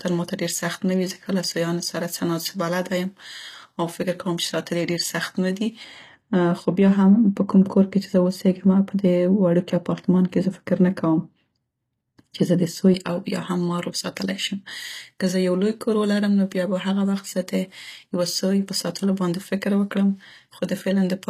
ماته ډير سخت نه وي ځکه له سویانو سره څه ناڅه بلده یم او فکر کوم چې ساتل یې ډير سخت نه دي. خو بیا هم په کوم کور کې چې زه اوسیګمه په دې وړوکي اپارتمان کې زه فکر نه کوم چې زه دې سوی یا هم مار وساتلی شم. که زه یو لوی کور ولرم نو بیا به هغه وخت زه د یو سوی په ساتلو باندې فکر وکړم خو د فعلاً